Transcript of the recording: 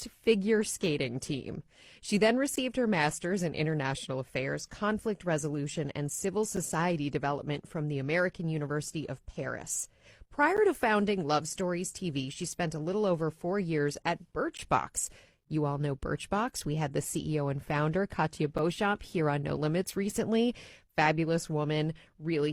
figure skating team. She then received her master's in international affairs, conflict resolution, and civil society development from the American University of Paris. Prior to founding Love Stories TV, she spent a little over four years at Birchbox. You all know Birchbox. We had the CEO and founder, Katia Beauchamp, here on No Limits recently. Fabulous woman, really